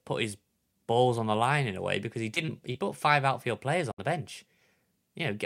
put his balls on the line in a way because he didn't. He put five outfield players on the bench. You know,